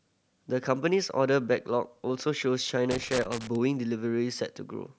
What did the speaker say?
the company's order backlog also shows China's share of Boeing deliveries set to grow